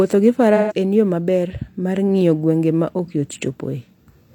Wuotho gi faras en yo maber mar ng'iyo gwenge ma ok yot chopoe.